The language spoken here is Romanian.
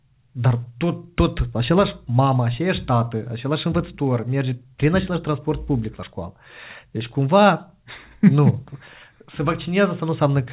Dar tot, tot, același mama, aceeași tată, același învățător, merge prin același transport public la școală. Deci cumva, nu. Să vaccinezi asta nu înseamnă